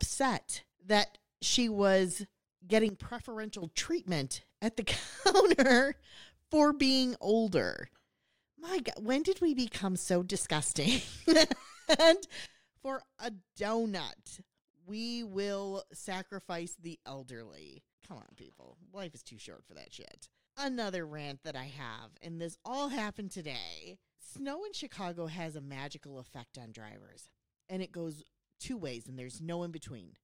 upset that she was getting preferential treatment at the counter for being older. My God, when did we become so disgusting? and for a donut, we will sacrifice the elderly. Come on, people. Life is too short for that shit. Another rant that I have, and this all happened today. Snow in Chicago has a magical effect on drivers, and it goes two ways, and there's no in between.